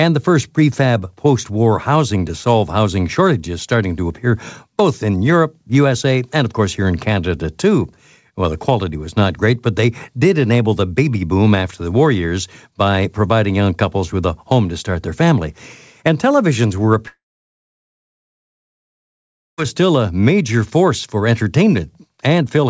And the first prefab post war housing to solve housing shortages starting to appear both in Europe, USA, and of course here in Canada too. Well, the quality was not great, but they did enable the baby boom after the war years by providing young couples with a home to start their family. And televisions were appearing was still a major force for entertainment, and Phil